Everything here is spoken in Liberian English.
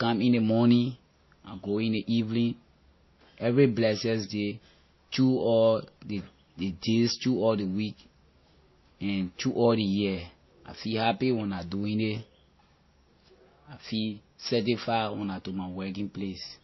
come in ley morning I go in ley evening every blessed day through all ley days through all ley week and through all ley year I feel happy when am doing it I feel satisfy when I to my working place.